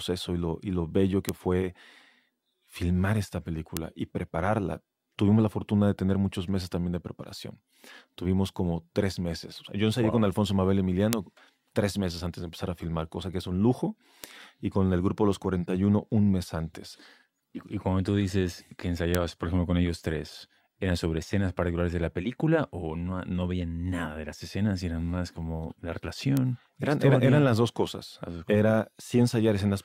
proceso y lo, y lo bello que fue filmar esta película y prepararla. Tuvimos la fortuna de tener muchos meses también de preparación. Tuvimos como tres meses. Yo ensayé con Alfonso Mabel Emiliano tres meses antes de empezar a filmar, cosa que es un lujo, y con el grupo Los 41 un mes antes. Y, cuando tú dices que ensayabas, por ejemplo, con ellos tres, ¿eran sobre escenas particulares de la película o no, no veían nada de las escenas y eran más como la relación? Eran, las dos cosas. Era sí ensayar escenas